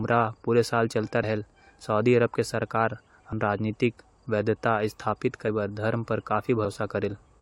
पहाड़ हे। Saudi Arab म कई प्राचीन संस्कृति अउ सभ्यता के विकास होए हावय।